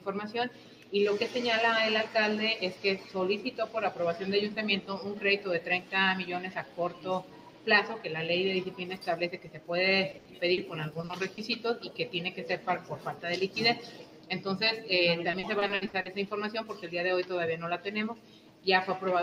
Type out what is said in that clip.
información y lo que señala el alcalde es que solicitó por aprobación de ayuntamiento un crédito de 30 millones a corto plazo que la ley de disciplina establece que se puede pedir con algunos requisitos y que tiene que ser por falta de liquidez. Entonces, eh, también se va a analizar esa información porque el día de hoy todavía no la tenemos ya fue aprobado